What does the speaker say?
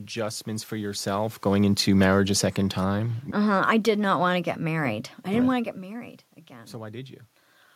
adjustments for yourself going into marriage a second time? Uh-huh. I did not want to get married. I didn't right. want to get married again. So why did you?